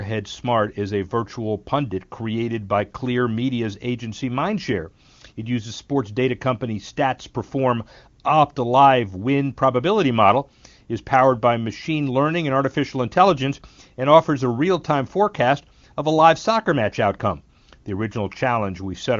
Smart is a virtual pundit created by Clear Media's agency Mindshare. It uses sports data company Stats Perform Opta live win probability model, is powered by machine learning and artificial intelligence, and offers a real-time forecast of a live soccer match outcome. The original challenge we set